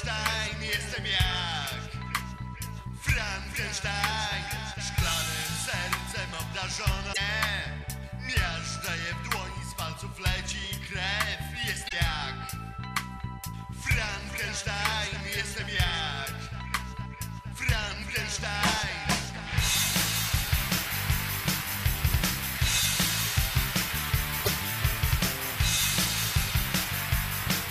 jestem jak Frankenstein Szklanym sercem obdarzono mnie Miażdża je w dłoni, z palców leci krew Jestem jak Frankenstein, jestem jak Frankenstein